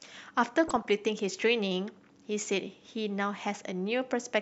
after completing his training he said he now has a new perspective